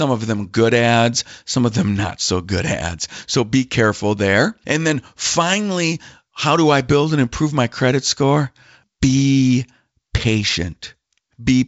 of them good ads, some of them not so good ads. So be careful there. And then finally, how do I build and improve my credit score? Be patient. Be